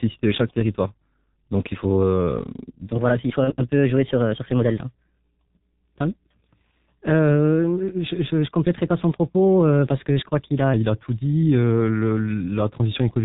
de chaque territoire. Donc, il faut, donc voilà, il faut un, peu jouer sur, sur ces modèles-là. Tom euh, je ne compléterai pas son propos euh, parce que je crois qu'il a, il a tout dit. Euh, la transition